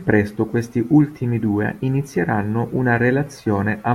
presto questi ultimi due inizieranno una relazione